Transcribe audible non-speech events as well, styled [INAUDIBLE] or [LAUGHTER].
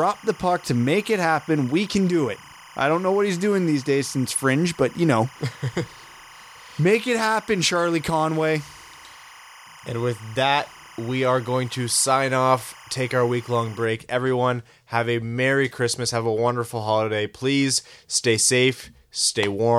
drop the puck to make it happen, we can do it. I don't know what he's doing these days since Fringe, but you know. [LAUGHS] make it happen, Charlie Conway. And with that, we are going to sign off, take our week long break. Everyone, have a Merry Christmas. Have a wonderful holiday. Please stay safe, stay warm,